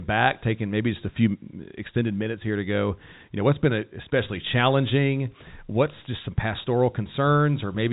back, taking maybe just a few extended minutes here to go. You know, what's been especially challenging? What's just some pastoral concerns, or maybe